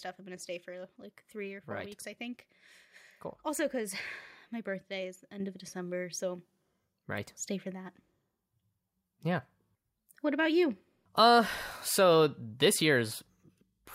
stuff i'm gonna stay for like three or four right. weeks i think cool also because my birthday is the end of december so right stay for that yeah what about you uh so this year's